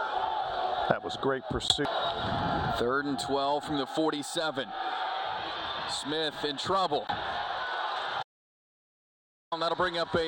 That was great pursuit. Third and 12 from the 47. Smith in trouble. That'll bring up a,